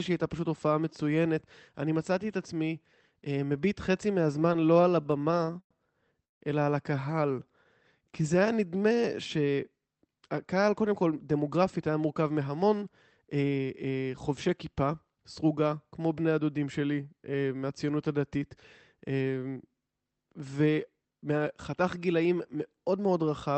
שהיא הייתה פשוט הופעה מצוינת, אני מצאתי את עצמי... אה, מביט חצי מהזמן לא על הבמה, אלא על הקהל. כי זה היה נדמה שהקהל, קודם כל, דמוגרפית היה מורכב מהמון אה, אה, חובשי כיפה, סרוגה, כמו בני הדודים שלי אה, מהציונות הדתית, אה, ומחתך גילאים מאוד מאוד רחב,